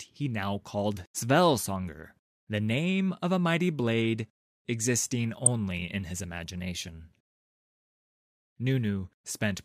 he now called Svellsongur, the name of a mighty blade existing only in his imagination. Nunu spent